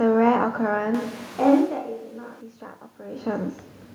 a rare occurrence adding that it did not disrupt operations